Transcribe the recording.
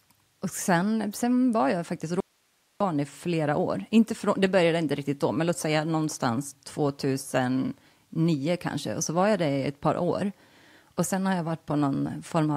Och sen, sen var jag faktiskt vegan i flera år. Inte från, det började inte riktigt då, men låt säga någonstans 2009 kanske. Och så var jag det i ett par år. Och sen har jag varit på någon form